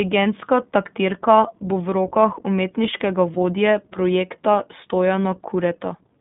Dirigentska taktirka bo v rokah umetniškega vodje projekta Stojana Kureta.